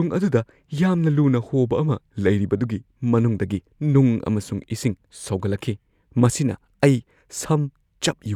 ꯑꯗꯨꯗ ꯌꯥꯝꯅ ꯂꯨꯅ ꯍꯣꯕ ꯑꯃ ꯂꯩꯔꯤꯕꯗꯨꯒꯤ ꯃꯅꯨꯡꯗꯒꯤ ꯅꯨꯡ ꯑꯃꯁꯨꯡ ꯏꯁꯤꯡ ꯁꯧꯒꯠꯂꯛꯈꯤ ꯃꯁꯤꯅ ꯑꯩ ꯁꯝ ꯆꯞ